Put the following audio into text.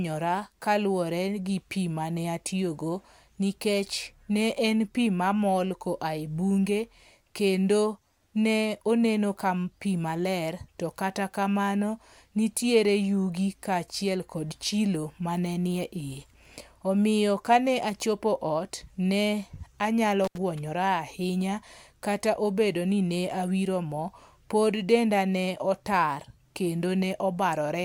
kaluwore gi pii mane atiyo go kendo ne en pii mamol koa e bunge kendo noneno ka pii maler to kata kamano yugi kod chilo mane nie iye. Omiyo kane ochopo e ot ne anyalo gwonyora ahinya kata obedo ni ne awiro moo pod denda ne otar kendo ne obarore